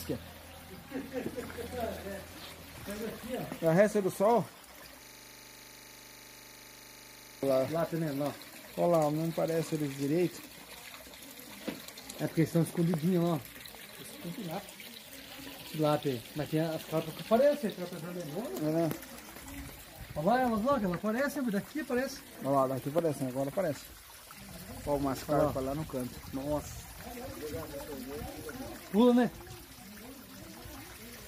A resta do sol. lá. Lá tá não. Olha lá, não parece eles direito. É porque eles estão escondidinhos, ó. Escondido lá. Mas tem as capas que aparecem, as capas alemãs. É. Né? Olha lá, elas logo, ela aparece, daqui aparece. Olha lá, daqui aparece, né? agora aparece. Olha umas carpas lá no canto. Nossa. Pula, né?